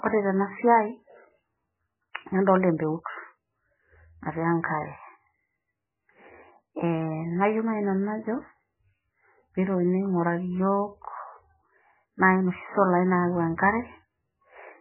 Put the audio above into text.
Ore tena siai nadolita embeut, natii enkare nayiu naaji nanu najo peyie eitokini ainguraki iyiook nai inoshi solai naau enkare,